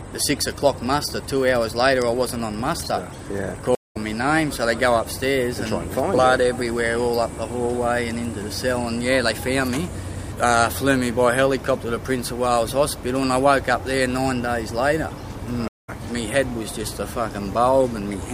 the six o'clock muster. Two hours later, I wasn't on muster. Yeah. Calling me name, so they go upstairs and, are and, blood you. everywhere, all up the hallway and into the cell. And yeah, they found me. Uh, flew me by helicopter to Prince of Wales Hospital, and I woke up there nine days later. My ah. head was just a fucking bulb, and my